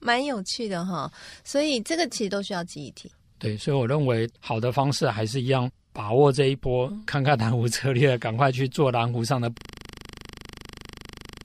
蛮有趣的哈。所以这个其实都需要记忆体。对，所以我认为好的方式还是一样。把握这一波，看看蓝湖策略，赶快去做蓝湖上的布